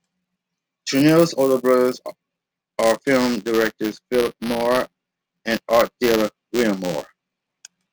Tiriel's older brothers are film director Philippe Mora and art dealer William Mora.